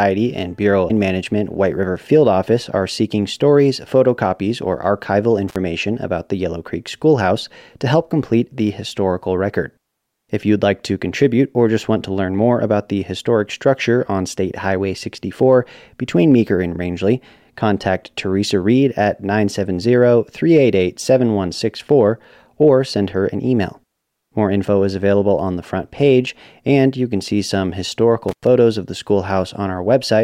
and Bureau Management White River Field Office are seeking stories, photocopies, or archival information about the Yellow Creek Schoolhouse to help complete the historical record. If you'd like to contribute or just want to learn more about the historic structure on State Highway 64 between Meeker and Rangeley, contact Teresa Reed at 970 388 7164 or send her an email. More info is available on the front page, and you can see some historical photos of the schoolhouse on our website